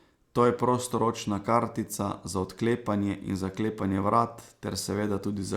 To je prostoročna kartica za odklepanje in zaklepanje vrat ter seveda tudi